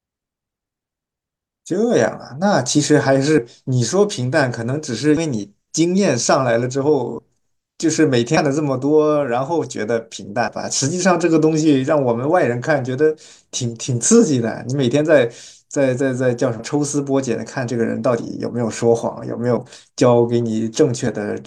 这样啊，那其实还是你说平淡，可能只是为你经验上来了之后，就是每天看了这么多，然后觉得平淡吧？实际上这个东西让我们外人看，觉得挺挺刺激的。你每天在在在在叫什抽丝剥茧的看这个人到底有没有说谎，有没有教给你正确的